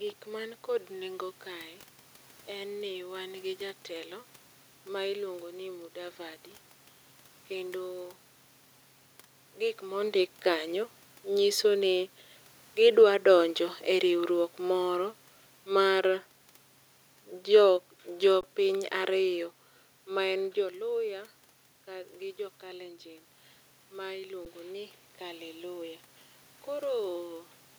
Gik man kod nengo kae en ni wan gi jatelo ma iluongo ni Mudavadi. Kendo gik mondik kanyo nyiso ni gidwa donjo e riwruok moro mar jo jopiny ariyo, ma en joluhya gi jo kalenjin ma iluongo ni kaleluhya. Koro